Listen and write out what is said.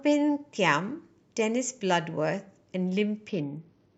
Peng Tiam Dennis Bloodworth and Lim Pin